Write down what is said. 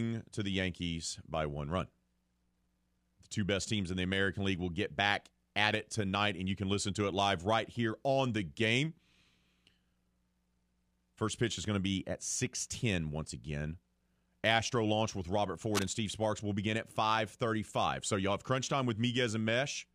to the Yankees by one run. The two best teams in the American League will get back at it tonight, and you can listen to it live right here on the game. First pitch is going to be at 6:10 once again. Astro launch with Robert Ford and Steve Sparks will begin at 5:35. So you'll have crunch time with Miguez and Mesh,